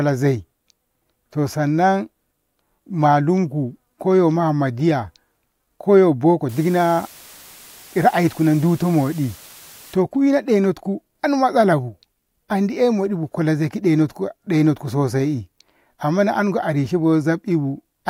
zai to sannan manumku koyo muhammadiya koyo boko dik ra'ayinku na ditko moɗi to ku ina rayuwatku an matsalabu andi ey moɗibu ku kola zai ɗenotku sosai amma ango a dishe bo zabbibu